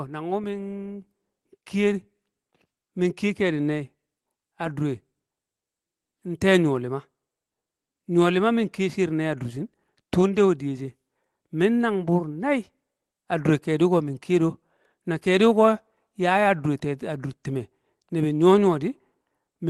nang wu̱ min- min kiye kedi̱ na a dure̱ nte nyo̱ lima, nyo lima min kiye shiir na a dur shin, tuun dewe di ye she, min nang buur nai a dure kedu ko̱ mo̱ kiye̱ do. Na ke̱du ko yaya dure te- a dur time nibi nyo nyo di,